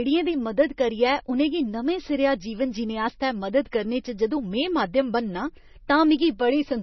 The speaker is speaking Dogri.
दी मदद करियै उ'नें गी नमें सिरेआ जीवन जीने आस्तै मदद करने च जदूं में माध्यम बननां तां मिगी बड़ी